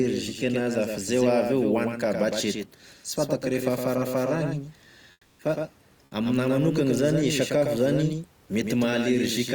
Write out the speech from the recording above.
alerziky ena za fa ze avy eo hohaniko aby atreto sy fantako refa afarafara agny fa aminah magnokagny zany e sakafo zany mety maha alerzik'aby